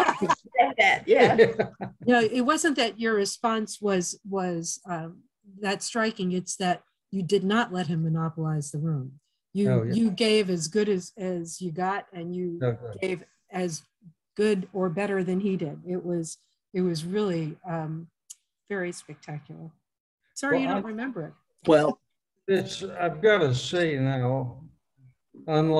that? Yeah. No, it wasn't that your response was was um, that striking. It's that you did not let him monopolize the room. You oh, yeah. you gave as good as as you got, and you oh, gave as good or better than he did. It was it was really um, very spectacular. Sorry, well, you don't I, remember it. Well, it's I've got to say now, unlike